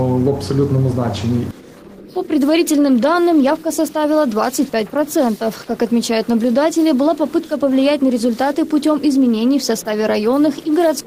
в абсолютному значенні. По предварительным данным, явка составила 25%. Как отмечают наблюдатели, была попытка повлиять на результаты путем изменений в составе районных и городской